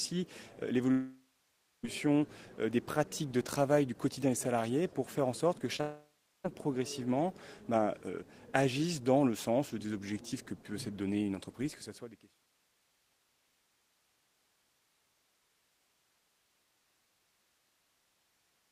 aussi euh, l'évolution l'évolution des pratiques de travail du quotidien des salariés pour faire en sorte que chacun, progressivement, bah, agisse dans le sens des objectifs que peut se donner une entreprise, que ce soit des questions de diversité, de neutralité carbone, etc. Et s'il y avait un message que vous vouliez faire passer aujourd'hui,